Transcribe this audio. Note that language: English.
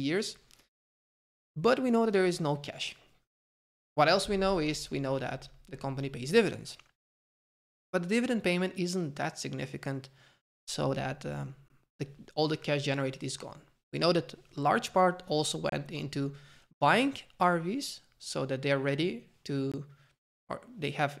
years. But we know that there is no cash. What else we know is we know that the company pays dividends. But the dividend payment isn't that significant so that um, the, all the cash generated is gone. We know that large part also went into buying RVs so that they're ready to, or they have